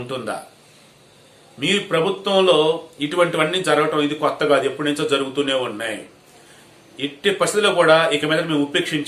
ఉంటుందా మీ ప్రభుత్వంలో ఇటువంటివన్నీ జరగటం ఇది కొత్త కాదు ఎప్పటి నుంచో జరుగుతూనే ఉన్నాయి ఇట్టి పరిస్థితిలో కూడా ఇక మీద మేము ఉపేక్షించేది